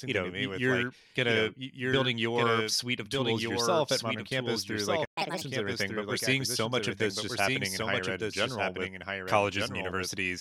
thing to me with like, you know, you're gonna building your suite of tools yourself at Modern Campus through like acquisitions and everything, but we're seeing so much of this just happening in higher ed in general with colleges and universities